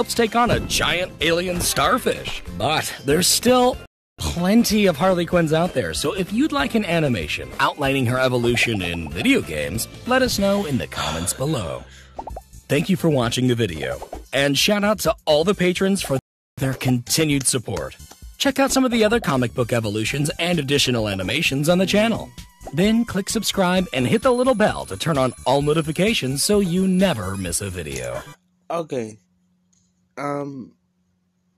helps take on a giant alien starfish. But there's still plenty of Harley Quinns out there, so if you'd like an animation outlining her evolution in video games, let us know in the comments below. Thank you for watching the video, and shout out to all the patrons for their continued support. Check out some of the other comic book evolutions and additional animations on the channel. Then click subscribe and hit the little bell to turn on all notifications so you never miss a video. Okay. Um